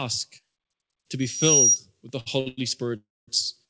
ask to be filled with the Holy Spirit's